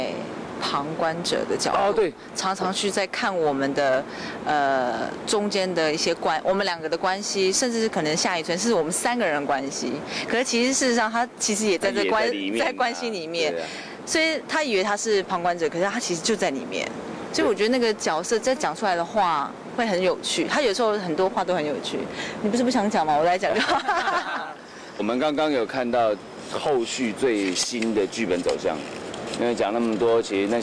旁观者的角度哦、对，常常去在看我们的，呃，中间的一些关，我们两个的关系，甚至是可能下一层是我们三个人关系。可是其实事实上，他其实也在这关，在关系里面，所以他以为他是旁观者，可是他其实就在里面。所以我觉得那个角色在讲出来的话会很有趣，他有时候很多话都很有趣。你不是不想讲吗？我来讲。就好。我们刚刚有看到后续最新的剧本走向。因为讲那么多，其实那